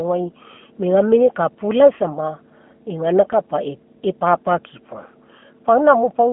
alogai, megamega ekapula samagai egaina kapai epapakipoi. Pau namo